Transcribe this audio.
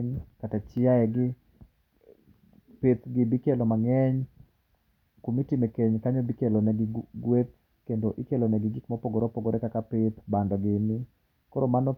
kata chiaye gi. Pith gi bikelo mangeny kumi timo keny ni bikelo ne gi gweth kendo ikelo ne gi gik mopogore opogore kaka pith, bando gini koro mano